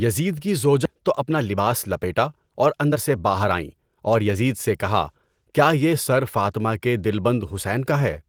یزید کی زوجہ تو اپنا لباس لپیٹا اور اندر سے باہر آئیں اور یزید سے کہا کیا یہ سر فاطمہ کے دلبند حسین کا ہے؟